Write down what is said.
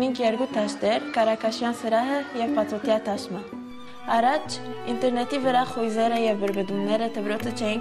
ունենք երկու տաշտեր՝ Կարակաշյան սրահը եւ Բացոտյա տաշմը։ Առաջ ինտերնետի վրա խույզերը եւ բրբդումները դրոցը չէին